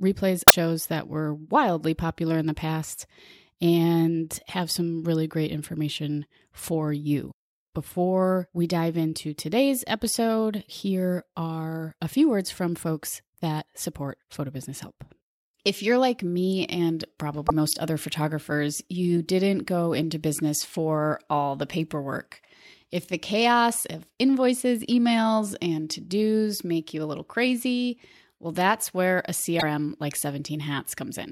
replays shows that were wildly popular in the past and have some really great information for you. Before we dive into today's episode, here are a few words from folks that support Photo Business Help. If you're like me and probably most other photographers, you didn't go into business for all the paperwork. If the chaos of invoices, emails, and to dos make you a little crazy, well, that's where a CRM like 17 Hats comes in.